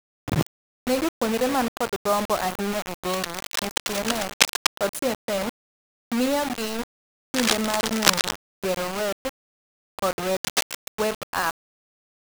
Ne jopuonjre man kod gombo ahinya e goro, HTML,kod CSS miyogi kinde mar ng'eyo gero web kod web app.